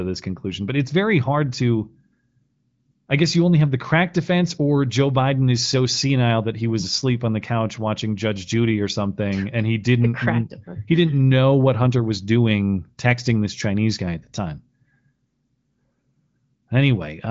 this conclusion, but it's very hard to. I guess you only have the crack defense, or Joe Biden is so senile that he was asleep on the couch watching Judge Judy or something, and he didn't he didn't know what Hunter was doing, texting this Chinese guy at the time. Anyway,